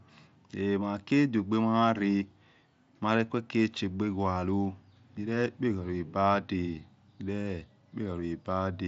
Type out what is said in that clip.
makoduagbemare marekuekeche gbegualo ekpekholo ebada ole okpekhoto